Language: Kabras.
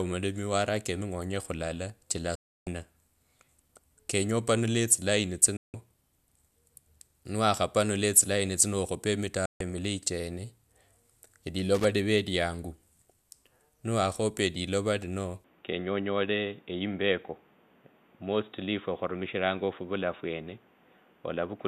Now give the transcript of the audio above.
chilasuna kenya opanule tsilayini tsino. Niwakhapanula etsilayini tsino okhupe emitaro emileyi chene elilova live eyimbeko mostly efwe khurumishiranga ofuvula fwene olavukula